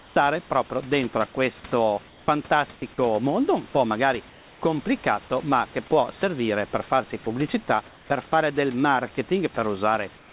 stare proprio dentro a questo fantastico mondo, un po' magari complicato, ma che può servire per farsi pubblicità, per fare del marketing, per usare